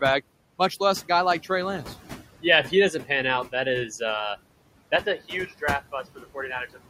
much less a guy like Trey Lance. Yeah, if he doesn't pan out, that is uh that's a huge draft bust for the 49ers. Of